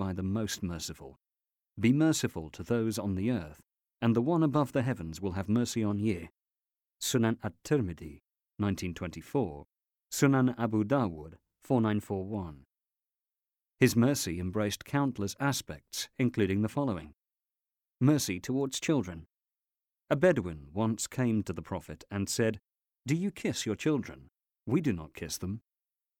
by the most merciful. Be merciful to those on the earth, and the one above the heavens will have mercy on you. Sunan at-Tirmidhi, 1924, Sunan Abu Dawud, 4941. His mercy embraced countless aspects, including the following mercy towards children. A Bedouin once came to the Prophet and said, do you kiss your children? We do not kiss them.